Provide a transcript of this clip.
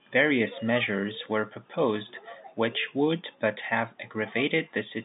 Various measures were proposed which would but have aggravated the